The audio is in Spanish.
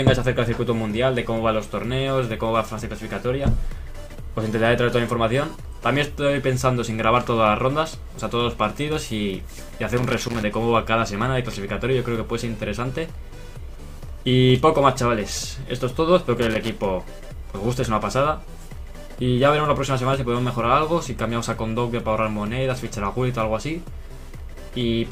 tengáis acerca del circuito mundial, de cómo van los torneos, de cómo va la fase clasificatoria, os intentaré traer toda la información. También estoy pensando sin grabar todas las rondas, o sea, todos los partidos y, hacer un resumen de cómo va cada semana de clasificatoria. Yo creo que puede ser interesante. Y poco más, chavales. Esto es todo. Espero que el equipo os guste, es una pasada. Y ya veremos la próxima semana si podemos mejorar algo, si cambiamos a condog para ahorrar monedas, fichar a julito algo así. Y